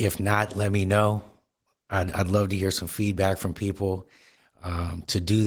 if not, let me know. I'd, I'd love to hear some feedback from people. Um, to do